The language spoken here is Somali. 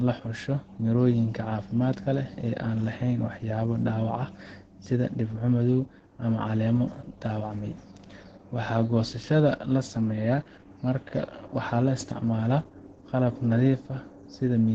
la xusho mirooyin caafimaad leh oo aan lahayn waxyaabo dhaawac ah sida dhibco madow ama caleemo dhaawacmay. Marka goosashada la sameynayo, waxaa la isticmaalaa qalab nadiif ah sida